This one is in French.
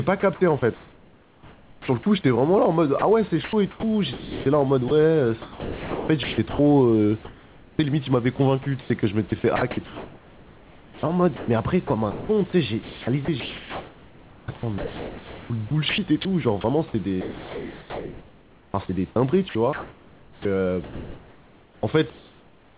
pas capté en fait. Sur le coup, j'étais vraiment là en mode ah ouais, c'est chaud et tout. J'étais là en mode ouais, euh, ça se trouve, je me suis. En fait, j'étais trop. Tu sais, limite, ils m'avaient convaincu, tu sais, que je m'étais fait hack et tout. J'étais en mode, mais après, comme un con, tu sais, j'ai réalisé, j'ai fait. Attends, mais c'est full bullshit et tout. Genre, vraiment, c'est des. C'est Enfin, c'est des timbris, tu vois. Parce que, euh, en fait, tu